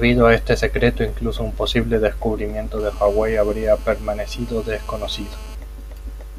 Debido a este secreto, incluso un posible descubrimiento de Hawái habría permanecido desconocido.